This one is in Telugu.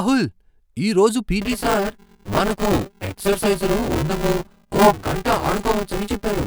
రాహుల్! ఈరోజు పి.టి. సార్ మనకు ఎక్సర్సైజులు ఉండవు, ఓ గంట ఆడుకోవచ్చని చెప్పారు!